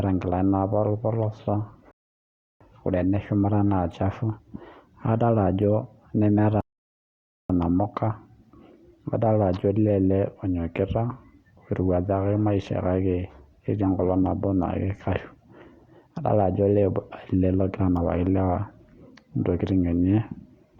inkilani napolipolosa ore ene shumata naa chafu adolita ajo nemeeta inamuka amu adolita ajo ole ele onyokita orowakjaka maisha kake ketaa enkolong' naboo naa keikashu. Adokita ajoo ole ele logira anapaki ilewa intokitin enye